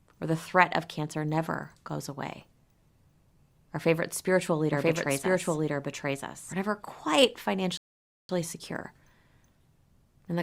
or the threat of cancer never goes away. Our favorite spiritual leader betrays us. We're never quite financially secure. And the